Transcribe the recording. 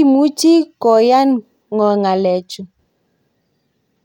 imuchi koyan ng'o ng'alechu